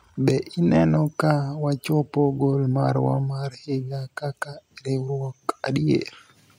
be ineno ka wachopo gol marwa mar higa kaka riwruok adier ?